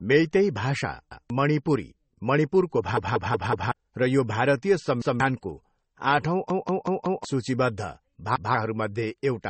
मेइतेई भाषा वा मणिपुरी, मणिपुरको भाषा हो र यो भारतीय संविधानको आठौं अनुसूचीमा सूचीबद्ध भाषाहरूमध्ये एउटा